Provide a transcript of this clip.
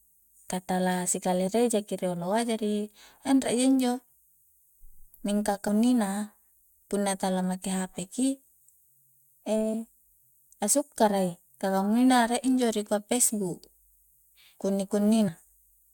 ka tala sikalerei jaki rioloa jari anre ja injo mingaka kamunnina punna tala make hape ki asukkara i kamunnina rie injo ri kua pesbuk kunni-kunni na